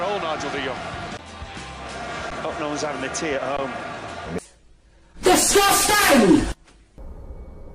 control, Nigel de Jong. Hope no one's having a tea at home. Disgusting!